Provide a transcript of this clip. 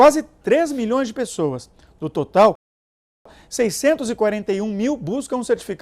quase 3 milhões de pessoas. Do total, 641 mil buscam o certificado